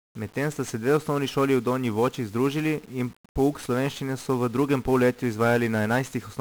Medtem sta se dve osnovni šoli v Donji Voći združili in pouk slovenščine so v drugem polletju izvajali na enajstih